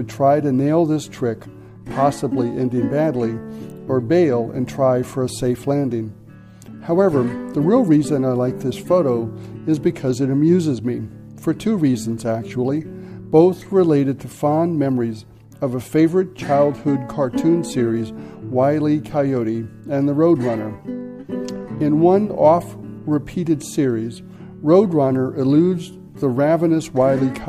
try to nail this trick, possibly ending badly, or bail and try for a safe landing. However, the real reason I like this photo is because it amuses me, for two reasons actually, both related to fond memories of a favorite childhood cartoon series Wiley Coyote, and the Roadrunner. In one off repeated series, Roadrunner eludes the ravenous Wiley